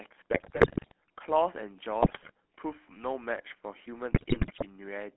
expected claws and jaws proved no match for human ingenuity